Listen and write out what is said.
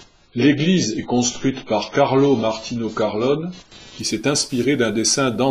L'église est construite par Carlo Martino Carlone qui s'est inspiré d'un dessin